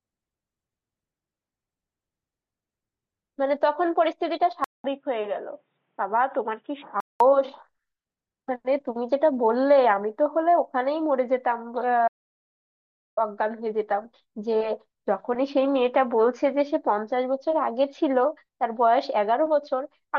মানে তখন পরিস্থিতিটা স্বাভাবিক হয়ে গেল বাবা তোমার কি সাহস মানে তুমি যেটা বললে আমি তো হলে ওখানেই মরে যেতাম আহ, অজ্ঞান হয়ে যেতাম যে যখনই সেই মেয়েটা বলছে যে সে পঞ্চাশ বছর আগে ছিল তার বয়স এগারো বছর